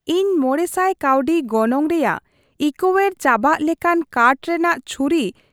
ᱤᱧ ᱢᱚᱬᱮ ᱥᱟᱭ ᱠᱟᱹᱣᱰᱤ ᱜᱚᱱᱚᱝ ᱨᱮᱭᱟᱜ ᱤᱠᱳᱣᱮᱨ ᱪᱟᱵᱟᱜ ᱞᱮᱠᱟᱱ ᱠᱟᱴᱷ ᱨᱮᱱᱟᱜ ᱪᱷᱩᱨᱤ